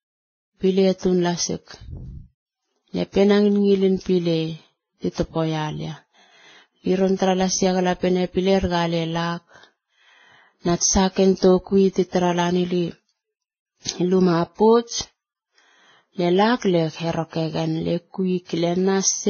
Pile tun lasik. lia piena ngilngilin pile ti topo ya lia. li ron tara lasi a galapiene piler ga le lag. na ts sahaken tokui ta tara lani li luma pouts. lie lak. lie heroke gen. lie kuig. lie nasig.